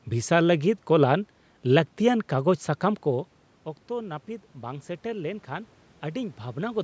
ᱵᱷᱤᱥᱟ ᱞᱟᱹᱜᱤᱫ ᱠᱳᱞᱟᱱ ᱞᱟᱹᱠᱛᱤᱭᱟᱱ ᱠᱟᱜᱚᱡ ᱥᱟᱠᱟᱢ ᱠᱚ ᱚᱠᱛᱚ ᱱᱟᱹᱯᱤᱛ ᱵᱟᱝ ᱥᱮᱴᱮᱨ ᱞᱮᱢᱱᱠᱷᱟᱱ ᱟᱹᱰᱤᱧ ᱵᱷᱟᱵᱽᱱᱟ